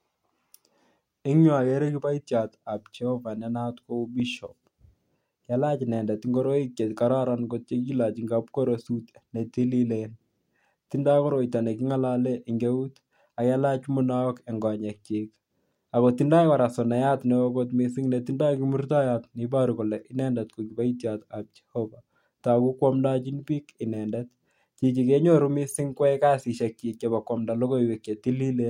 eng yuu ogere kipoitio tab jehova ne naat kou pishop kailach inendet igoroik che kokororon che kilochi en kapkoros netilil tindo koroito neking'ololen en eut o kailach munaok en konyekyik ako tindo kora sonayat neoo kot missing netindo kimurtoyot neiboru kole inendet ko kipoitiot tab jehova togu koamdechin biik inendet chichi kenyoruu missing koamda logoiwek che tililen